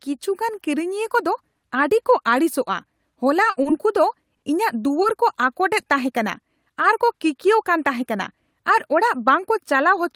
ᱠᱤᱪᱷᱩᱜᱟᱱ ᱠᱤᱨᱤᱧᱤᱭᱟᱹ ᱠᱚᱫᱚ ᱟᱹᱰᱤ ᱠᱚ ᱟᱹᱲᱤᱥᱚᱜᱼᱟ ᱾ ᱦᱚᱞᱟ ᱩᱝᱠᱩ ᱫᱚ ᱤᱧᱟᱹᱜ ᱫᱩᱣᱟᱹᱨ ᱠᱚ ᱟᱠᱳᱴ ᱮᱫ ᱛᱟᱦᱮᱸ ᱠᱟᱱᱟ ᱟᱨ ᱠᱚ ᱠᱤᱠᱭᱟᱹᱜ ᱠᱟᱱ ᱛᱟᱦᱮᱸᱠᱟᱱᱟ, ᱟᱨ ᱚᱲᱟᱜ ᱵᱟᱝ ᱠᱩ ᱪᱟᱞᱟᱣ ᱚᱪᱚ